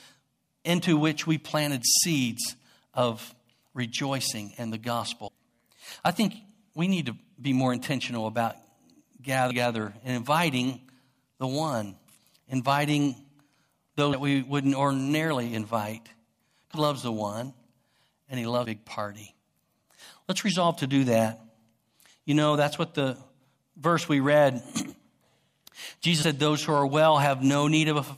into which we planted seeds of rejoicing and the gospel. I think we need to be more intentional about gathering together and inviting the one, inviting those that we wouldn't ordinarily invite, because loves the one and He loves big party. Let's resolve to do that. You know, that's what the verse we read. Jesus said, Those who are well have no need of